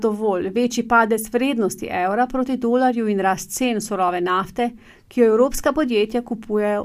dovolj večji padec vrednosti evra proti dolarju in rast cen surove nafte, ki jo evropska podjetja kupujejo